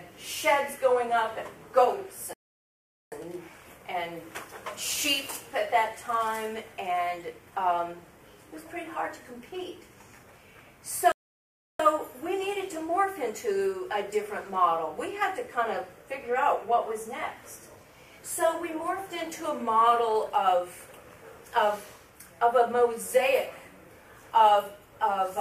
sheds going up and goats and and sheep at that time, and um, it was pretty hard to compete. So we needed to morph into a different model. We had to kind of figure out what was next. So we morphed into a model of, of, of a mosaic of, of